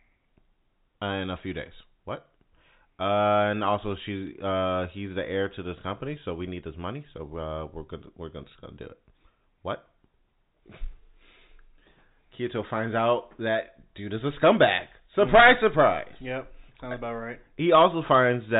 in a few days. What? Uh, and also, she uh, he's the heir to this company, so we need this money. So uh, we're good. We're just gonna do it. What? Kirito finds out that dude is a scumbag. Surprise, mm-hmm. surprise. Yep. Sounds about right. He also finds